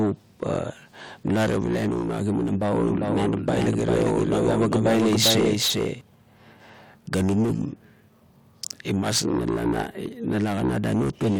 nula tevulai nung na kimanam o na nap ba ila kire o nuavia paga ba la ise ga nunum imas nala ga na danuot ga